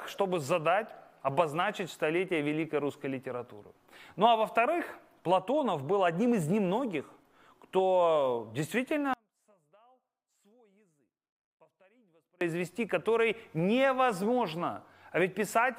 чтобы задать, обозначить столетие великой русской литературы. Ну а во-вторых, Платонов был одним из немногих, кто действительно воспроизвести который невозможно. А ведь писатель